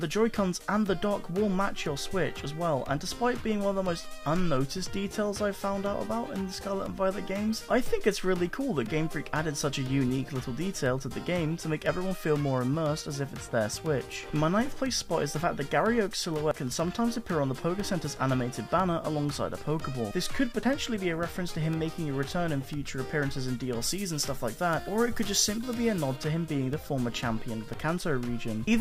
the Joy-Cons and the dock will match your Switch as well, and despite being one of the most unnoticed details I've found out about in the Scarlet and Violet games, games, I think it's really cool that Game Freak added such a unique little detail to the game to make everyone feel more immersed as if it's their Switch. My ninth place spot is the fact that Gary Oak's silhouette can sometimes appear on the Center's animated banner alongside a Pokeball. This could potentially be a reference to him making a return in future appearances in DLCs and stuff like that, or it could just simply be a nod to him being the former champion of the Kanto region. Either